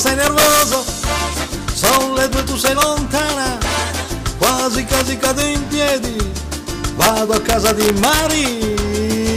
assai nervoso, sono le due tu sei lontana quasi quasi cado in piedi, vado a casa di Mari,